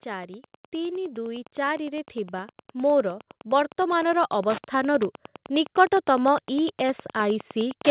ଚାରି ତିନି ଦୁଇ ଚାରି ରେ ଥିବା ମୋର ବର୍ତ୍ତମାନର ଅବସ୍ଥାନରୁ ନିକଟତମ ଇ.ଏସ୍‌.ଆଇ.ସି.